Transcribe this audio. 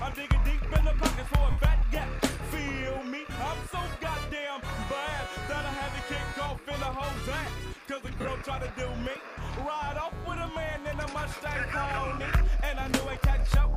I'm digging deep in the pockets for a fat. gon' try to do me. Ride off with a man in a Mustang pony. And I knew I'd catch up